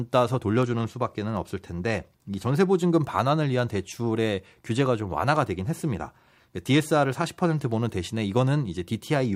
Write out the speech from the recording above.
받아서 돌려주는 수밖에는 없을 텐데 이 전세보증금 반환을 위한 대출의 규제가 좀 완화가 되긴 했습니다. 그러니까 DSR을 40% 보는 대신에 이거는 이제 DTI